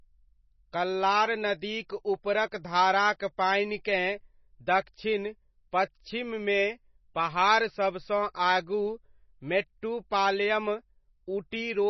कल्लार नदीक ऊपरक धाराक पानिकेँ दक्षिण पच्छिममे पहाड़सबसँ आगू मेट्टुपालयम ऊटी